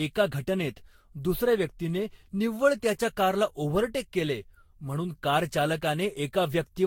एका घटनेत दुसऱ्या व्यक्तीने निव्वळ त्याच्या कारला ओव्हरटेक केले म्हणून कार चालकाने एका व्यक्तीवर